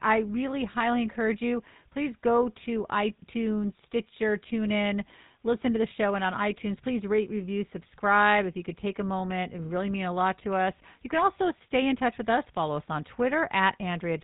I really highly encourage you, please go to iTunes, Stitcher, TuneIn listen to the show and on iTunes, please rate, review, subscribe. If you could take a moment, it would really mean a lot to us. You can also stay in touch with us. Follow us on Twitter at Andrea